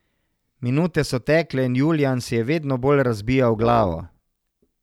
Minute so tekle in Julijan si je vedno bolj razbijal glavo.